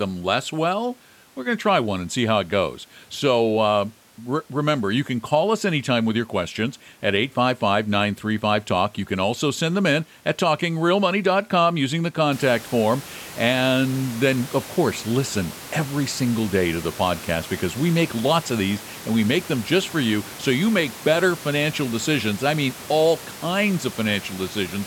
them less well? We're going to try one and see how it goes. So, uh, re- Remember, you can call us anytime with your questions at 855 935 TALK. You can also send them in at talkingrealmoney.com using the contact form. And then, of course, listen every single day to the podcast because we make lots of these and we make them just for you so you make better financial decisions. I mean, all kinds of financial decisions,